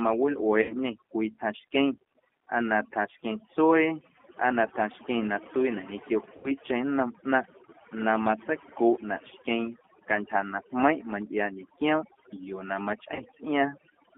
mawilꞌueeꞌñe cwii tjaⁿxqueⁿ aa na tjaⁿxqueⁿ tsuee aa na tjaⁿxqueⁿ na tuiinaꞌ ñequio cwiicheⁿ nnom ꞌnaⁿ na matseicunaꞌ xqueeⁿ cantyja na jmeiⁿꞌ mantꞌiaaꞌ ñequioomꞌ yuu na machꞌeⁿ tsꞌiaaⁿ